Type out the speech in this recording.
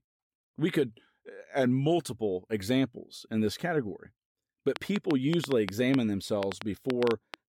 We could add multiple examples in this category. But people usually examine themselves before